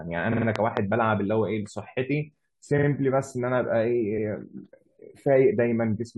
يعني انا كواحد بلعب اللي هو ايه لصحتي سيمبلي بس ان انا ابقى ايه فايق دايما جسمي